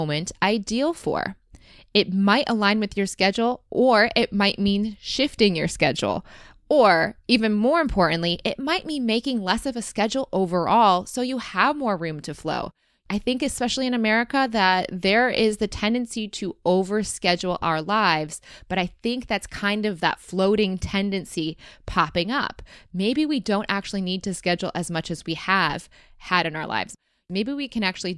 moment ideal for? It might align with your schedule, or it might mean shifting your schedule. Or, even more importantly, it might mean making less of a schedule overall so you have more room to flow. I think, especially in America, that there is the tendency to overschedule our lives. But I think that's kind of that floating tendency popping up. Maybe we don't actually need to schedule as much as we have had in our lives. Maybe we can actually